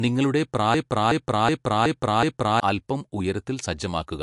നിങ്ങളുടെ പ്രാരംഭ അൽപ്പം ഉയരത്തിൽ സജ്ജമാക്കുക.